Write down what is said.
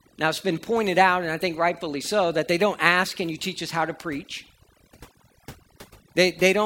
Now, it's been pointed out, and I think rightfully so, that they don't ask, Can you teach us how to preach? They, they